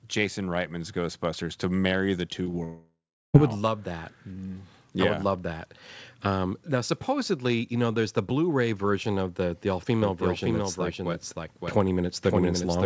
Jason Reitman's Ghostbusters to marry the two worlds I would love that. Mm. Yeah. I would love that. Um, now, supposedly, you know, there's the Blu-ray version of the the all-female version that's like what 20 minutes, 30 minutes longer.